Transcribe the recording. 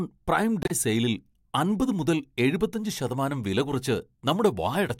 Prime സെയിലിൽ അമ്പത് മുതൽ എഴുപത്തി അഞ്ച് ശതമാനം വില കുറച്ച് നമ്മടെ വായടച്ചു.